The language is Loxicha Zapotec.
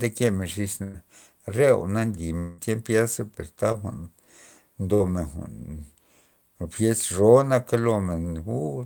ndeke men xis men tyz jwa'na re jwa'na nlimen tiempa zyasa per ndomen jwa'n fies ro naka lomen uu pur